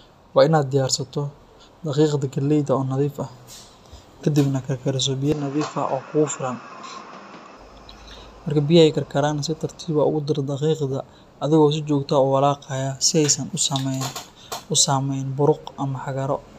waa in aad diyaarsato daqiiqda galleyda oo nadiif ah, ka dibna karkariso biyo nadiif ah oo kugu filan. Marka biyaha ay karkaraan, si tartiib ah ugu dar daqiiqda adigoo si joogto ah u walaaqaya si aysan u samayn buruq ama xarago.